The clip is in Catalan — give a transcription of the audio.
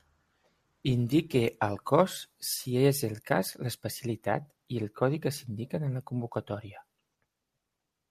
Indique el Cos, si és el cas l'Especialitat, i el Codi que s'indiquen en la convocatòria.